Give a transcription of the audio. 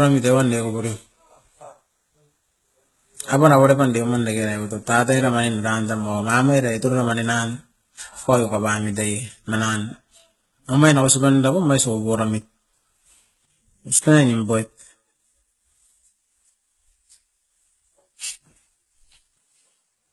itowan niokokore. Apan avere pan deuman dekerai utut tatai ravarin ran damo mamoire iturure marinan, ikoi kopanutei manan omain ausip panda pum ais okorai mit. Ostai nimpoit.